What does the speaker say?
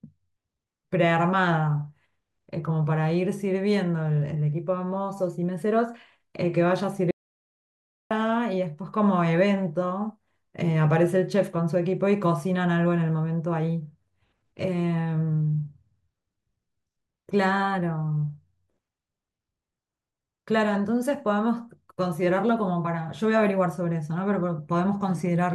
prearmada, eh, como para ir sirviendo el, el equipo de mozos y meseros, eh, que vaya sirviendo entrada y después como evento eh, aparece el chef con su equipo y cocinan algo en el momento ahí. Em, claro. Claro, entonces podemos considerarlo como para, yo voy a averiguar sobre eso, ¿no? Pero po- podemos considerarlo